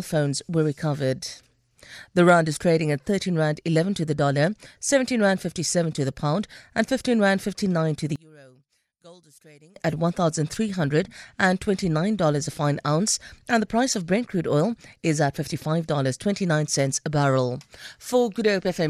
phones were recovered. The rand is trading at 13 rand 11 to the dollar, 17 rand 57 to the pound, and 15 rand 59 to the euro. Gold is trading at $1,329 a fine ounce, and the price of Brent crude oil is at $55.29 a barrel. For Good Hope FM